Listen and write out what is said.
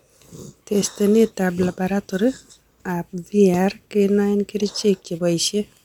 Testeneet ab labaratory ab VRE kenoen kercheek cheboisie